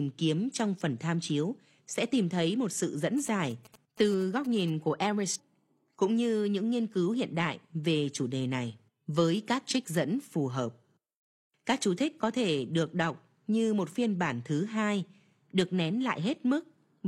kiếm trong phần tham chiếu sẽ tìm thấy một sự dẫn giải từ góc nhìn của Aristotle cũng như những nghiên cứu hiện đại về chủ đề này với các trích dẫn phù hợp. Các chú thích có thể được đọc như một phiên bản thứ hai được nén lại hết mức